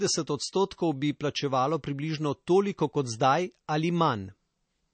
devetdeset odstotkov bi plačevalo približno toliko kot zdaj ali manj.